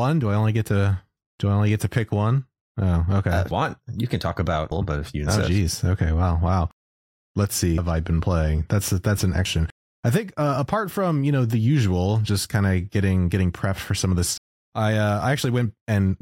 one. Do I only get to do I only get to pick one? Oh, okay. Uh, want, you can talk about but if you oh, insist. Oh, jeez. Okay. Wow. Wow. Let's see. I been playing? That's that's an excellent question. I think uh, apart from you know the usual, just kind of getting getting prepped for some of this stuff. I uh, I actually went and